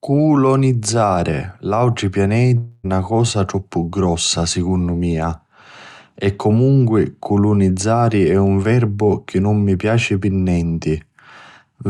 Culonizzari l'autri pianeti na cosa troppu grossa secunnu mia, e comunqui culonizzari è un verbu chi nun mi piaci pi nenti.